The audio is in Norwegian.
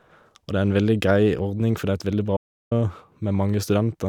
Og det er en veldig grei ordning, for det er et veldig bra med mange studenter.